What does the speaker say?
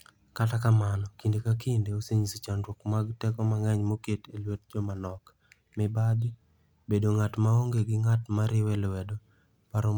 Kata kamano kinde ka kinde osenyiso chandruok mag teko mang'eny moket e lwet joma nok - mibadhi, bedo ng'at ma oonge gi ng'at ma riwe lwedo, paro